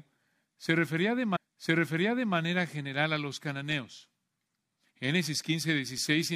se refería de manera general a los cananeos. Génesis 15, 16